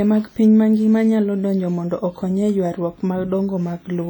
mag piny mangima nyalo donjo mondo okony e ywaruok madongo mag